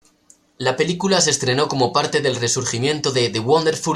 La película se estrenó como parte del resurgimiento de The Wonderful